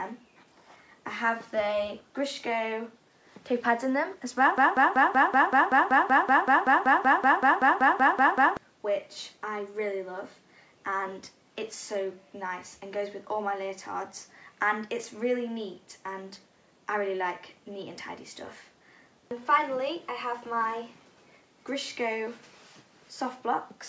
them. I have the Grishko toe pads in them as well. which I really love, and it's so nice and goes with all my leotards, and it's really neat, and I really like neat and tidy stuff. And finally, I have my Grishko soft blocks